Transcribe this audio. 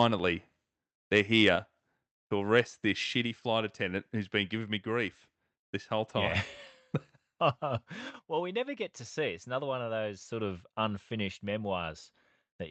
finally, they're here to arrest this shitty flight attendant who's been giving me grief this whole time? Yeah. well, we never get to see. It's another one of those sort of unfinished memoirs that